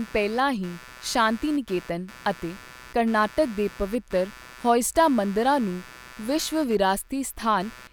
ਪਹਿਲਾਂ ਹੀ ਸ਼ਾਂਤੀਨਿਕੇਤਨ ਅਤੇ ਕਰਨਾਟਕ ਦੇ ਪਵਿੱਤਰ ਹੋਯਸਡਾ ਮੰਦਰਾਂ ਨੂੰ ਵਿਸ਼ਵ ਵਿਰਾਸਤੀ ਸਥਾਨ